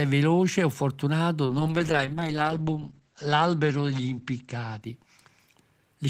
veloce o fortunato non vedrai mai l'album L'albero degli impiccati. Le